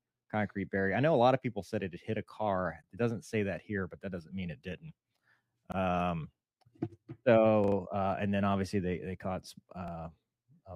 concrete barrier. I know a lot of people said it hit a car. It doesn't say that here, but that doesn't mean it didn't. Um, so, uh, and then obviously they, they caught uh, a